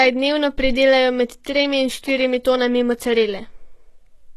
dnevno pridelajo med tremi in štirimi tonami mocarele.